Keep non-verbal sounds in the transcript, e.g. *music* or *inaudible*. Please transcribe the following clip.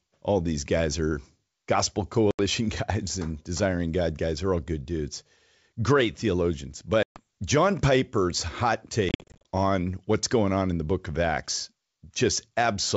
all these guys are gospel coalition *laughs* guys and desiring God guys. They're all good dudes, great theologians. But John Piper's hot take on what's going on in the book of Acts just